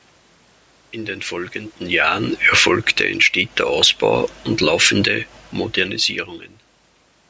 In den folgenden Jahren erfolgte ein steter Ausbau und laufende Modernisierungen.